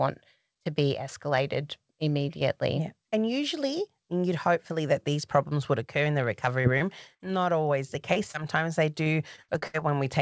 want to be escalated immediately. Yeah. And usually, and you'd hopefully that these problems would occur in the recovery room. Not always the case. Sometimes they do occur when we take